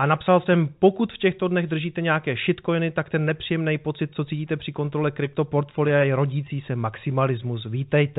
A napsal jsem, pokud v těchto dnech držíte nějaké shitcoiny, tak ten nepříjemný pocit, co cítíte při kontrole kryptoportfolia, je rodící se maximalismus. Vítejte.